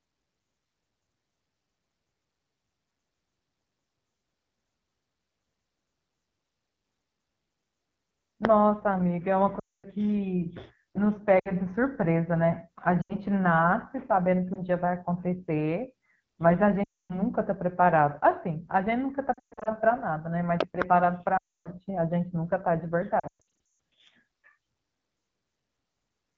Nossa, amiga, é uma que nos pega de surpresa, né? A gente nasce sabendo que um dia vai acontecer, mas a gente nunca está preparado. Assim, a gente nunca está preparado para nada, né? Mas preparado para morte, a gente nunca está de verdade.